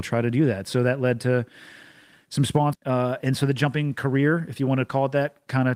try to do that. So that led to some sponsors. Uh, and so the jumping career, if you want to call it that, kind of